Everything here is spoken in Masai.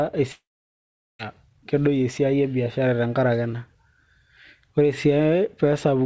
esiai kedoyio esiai e biashara tenkarake ena ore sii peesapuku